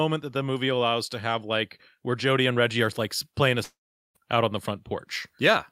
moment that the movie allows to have like where jody and reggie are like playing a out on the front porch yeah